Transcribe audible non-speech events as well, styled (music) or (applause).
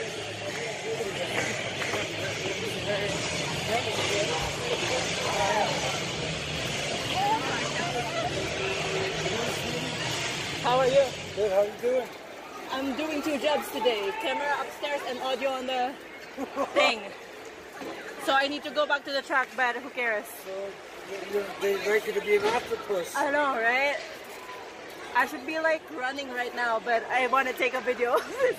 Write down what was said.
how are you? Good, how are you doing? I'm doing two jobs today, camera upstairs and audio on the (laughs) thing. So I need to go back to the truck, but who cares? So are like to be an octopus. I know, right? I should be like running right now, but I want to take a video (laughs) of this